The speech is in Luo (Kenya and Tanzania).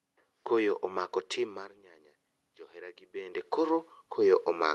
Koyo omako tim mar nyanya ,johera gi bende koro koyo omako.